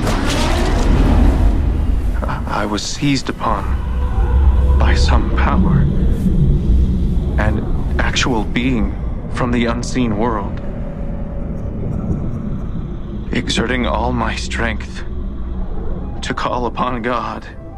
I was seized upon by some power. An actual being from the unseen world. Exerting all my strength to call upon God.